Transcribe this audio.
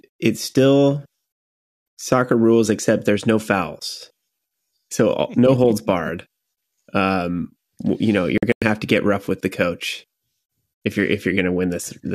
it's still soccer rules, except there's no fouls, so uh, no holds barred. Um, you know, you're going to have to get rough with the coach if you're if you're going to win this this